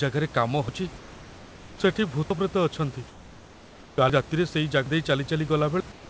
ଜାଗାରେ କାମ ହଉଚି, ସେଠି ଭୂତପ୍ରେତ ଅଛନ୍ତି । କାଲି ରାତିରେ ସେଇ ଜାଗା ଦେଇ ଚାଲିଚାଲି ଗଲାବେଳେ